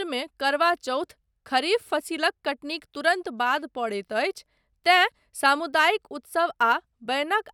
करवा चौथ खरीफ फसिलक कटनीक तुरन्त बाद पड़ैत अछि तेँ, सामुदायिक उत्सव आ बैनक